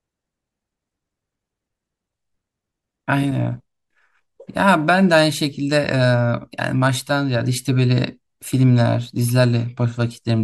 Aynen. Ya ben de aynı şekilde eee, yani maçtan ziyade işte böyle filmler, dizilerle boş vakitlerimi